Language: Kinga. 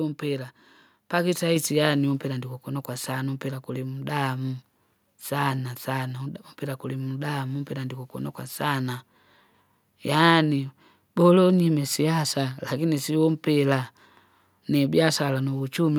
umpira, mpaka isaisi yaani umpira ndikukunokwa sana umpira kulimdamu, sana sana umda- umpira kulimudamu umpira ndikukunokwa sana. Yaani bora unyime isiasa lakini sio umpira, nibiasala, nuvuchumi